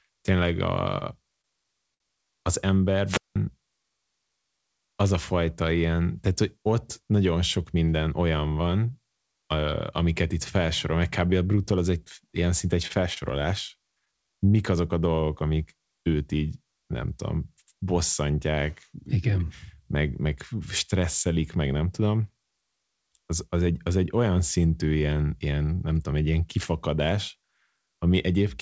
tényleg a, az emberben az a fajta ilyen, tehát hogy ott nagyon sok minden olyan van, amiket itt felsorol, meg kb. a Brutal az egy, ilyen szinte egy felsorolás, mik azok a dolgok, amik őt így, nem tudom, bosszantják, Igen. Meg, meg stresszelik, meg nem tudom. Az, az, egy, az egy olyan szintű ilyen, ilyen, nem tudom, egy ilyen kifakadás, ami egyébként